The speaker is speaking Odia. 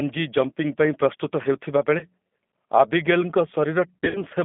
ବଞ୍ଜି ଜମ୍ପିଙ୍ଗ ପାଇଁ ପ୍ରସ୍ତୁତ ହେଉଥିବା ବେଳେ ଆବିଗେଲ୍‌ଙ୍କ ଶରୀର ଟେନ୍ସ